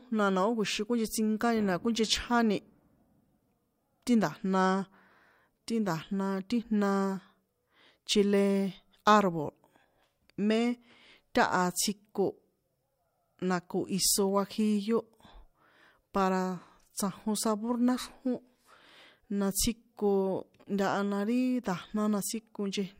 jna na ó kjuixiin kuínchetsinkáni na ó kjuixin kuínchechjáni, ti nda̱jna ti nda̱jna ti jna, chile árbol, mé táha tsjiko na ko iso juagillo para tsjanjon sabor náxrjón na tsjiko ntaha na ri ndajna na tsjiko nchejnti,